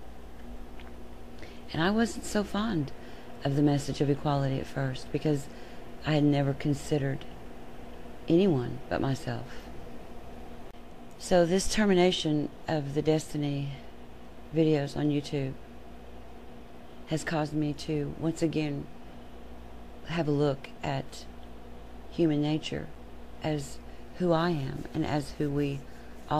And I wasn't so fond of the message of equality at first because I had never considered anyone but myself. So this termination of the Desteni videos on YouTube has caused me to once again have a look at human nature as who I am and as who we all